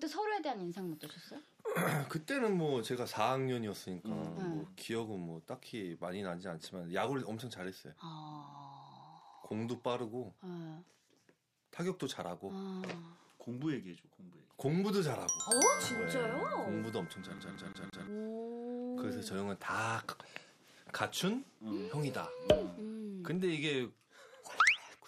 서로에 대한 인상은 어떠셨어요? 그때는 뭐 제가 4학년이었으니까 음. 뭐 기억은 뭐 딱히 많이 나지 않지만 야구를 엄청 잘했어요. 아... 공도 빠르고 아... 타격도 잘하고 아... 공부 얘기해줘 공부 얘기. 공부도 잘하고. 어 진짜요? 네, 공부도 엄청 잘했어요. 오... 그래서 저 형은 다 갖춘 음. 형이다. 음. 근데 이게